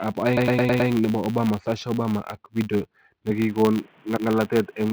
aeng nebo Obama, "Sasha Obama" ak video ne kigon ng'alalet en